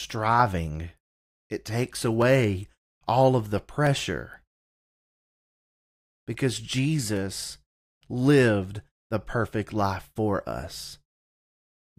striving, it takes away all of the pressure. Because Jesus lived the perfect life for us.